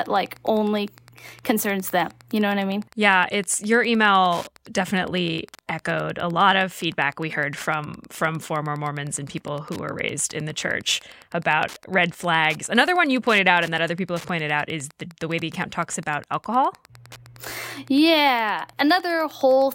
like, only concerns them. You know what I mean? Yeah. It's your email definitely echoed a lot of feedback we heard from from former Mormons and people who were raised in the church about red flags. Another one you pointed out and that other people have pointed out is the, the way the account talks about alcohol yeah. Another whole